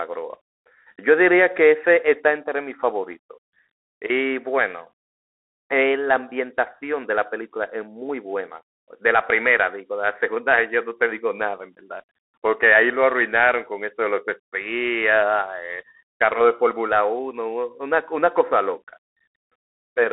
grúa. Yo diría que ese está entre mis favoritos. Y bueno, eh, la ambientación de la película es muy buena. De la primera, digo, de la segunda yo no te digo nada, en verdad. Porque ahí lo arruinaron con eso de los espías, eh, carro de Fórmula Uno, una, una cosa loca.